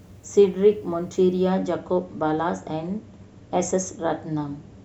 Cedric Monteiro Jacob Ballas and S S Ratnam